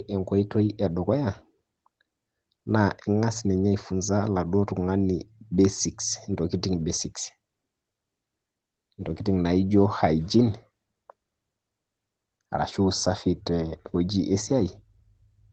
enkoitoi edukuya ningasa nye aifunza oltungani basics ntokitin basics ntokitin naijo hygene arashu usafi tewoi esiai